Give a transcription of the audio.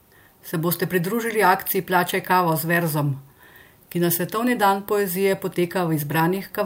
Se boste pridružili akciji Plačaj kavo z verzom, ki na svetovni dan poezije poteka v izbranih